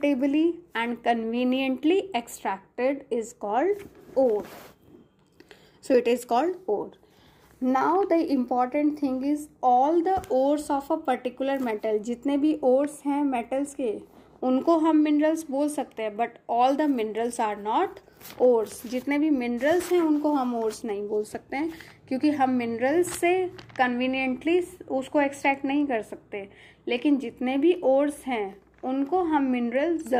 profitably and conveniently extracted is called ore so it is called ore now the important thing is all the ores of a particular metal जितने भी ores हैं metals के उनको हम minerals बोल सकते हैं but all the minerals are not ores जितने भी मिनरल्स हैं उनको हम ओर्स नहीं बोल सकते हैं क्योंकि हम मिनरल्स से कन्वीनियंटली उसको एक्सट्रैक्ट नहीं कर सकते लेकिन जितने भी ओर्स हैं उनको हम मिनरल